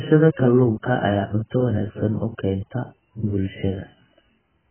Dhaqashada kalluunka ayaa cunto wanaagsan u keenta bulshada.